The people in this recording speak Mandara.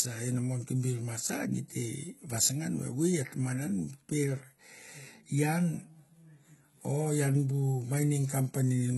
sa inamon kember ma sa geit te vasangan va evoi e taman an mi per ian o ian bu mining company